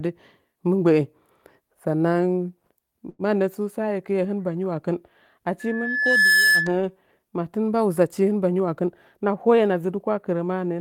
adɨ mɨ mgbəə sanna sən saekɨn hɨn ba nyiwakɨn echi hɨmɨn ko duye aha'ə matin mba wuzachi hɨn ha nyiwaki hɨna woye hɨna dzɨ dɨko'o akirə ma nə